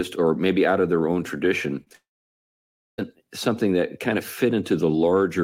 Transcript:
just or maybe out of their own tradition, something that kind of fit into the larger